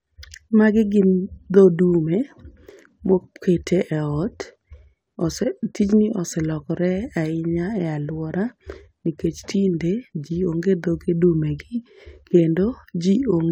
Magi gin dho dume, mokete e ot. Ose tijni oselokore ahinya e alwora nikech tinde ji onge dhoge dume gi, kendo ji onge